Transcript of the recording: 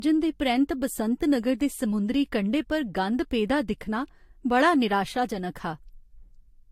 दे परैंत्त बसंत नगर दे समुंदरी कंढे पर गंद पेदा दिक्खना बड़ा निराशाजनक हा।